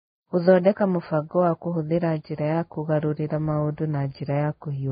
Gũthondeka mũbango wa kũhuthĩra njĩra ya kũgarũrĩra maũndũ na njĩra ya kũhiũha